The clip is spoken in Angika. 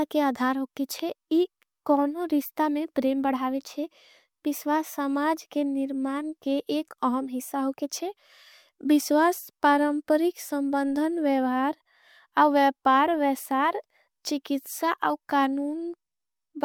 के अधार होगे चे ये कौनों रिष्टा में। प्रेम बढ़ावेच्छे बिश्वास समाज के निर्मान के एक अहम। हिसा होगे चे बिश्वास परमपरिक संबंधन वैवार और। वैपार वैसार चिकित्सा और कानून